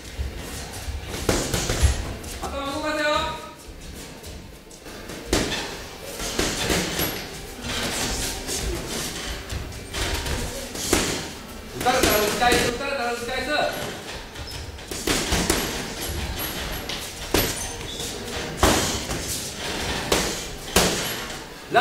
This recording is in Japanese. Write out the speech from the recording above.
回数打たれたら打ち返すラ